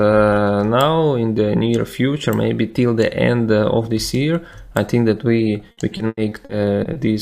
uh, now in the near future maybe till the end uh, of this year i think that we we can make the, this